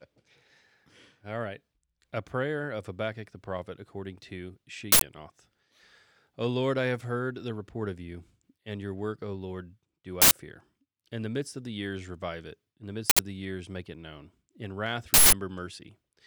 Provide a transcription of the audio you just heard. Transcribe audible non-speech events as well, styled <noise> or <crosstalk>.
<laughs> All right. A prayer of Habakkuk the prophet according to Shigionoth. O Lord, I have heard the report of you, and your work, O Lord, do I fear. In the midst of the years, revive it. In the midst of the years, make it known. In wrath, remember mercy.